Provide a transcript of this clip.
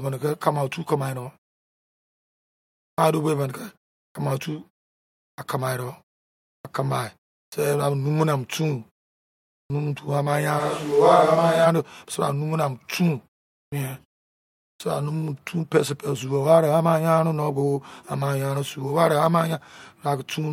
mini kamai-otu kamai do, akamai, a kamai, nurmu mini tem osuoware ama yanre